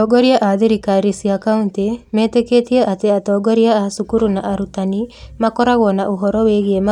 Atongoria a thirikari cia county metĩkĩtie atĩ atongoria a cukuru na arutani makoragwo na ũhoro wĩgiĩ